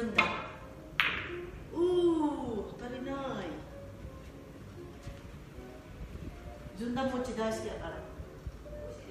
んだうー足りないずんだ餅大好きだから